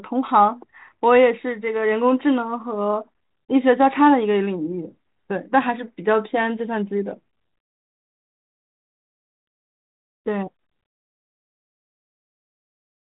同行，我也是这个人工智能和医学交叉的一个领域，对，但还是比较偏计算机的。对，